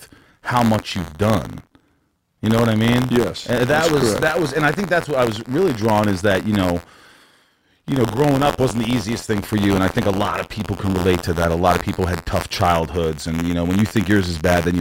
how much you've done. You know what I mean? Yes. And that was correct. that was and I think that's what I was really drawn is that, you know, you know, growing up wasn't the easiest thing for you. And I think a lot of people can relate to that. A lot of people had tough childhoods. And, you know, when you think yours is bad, then you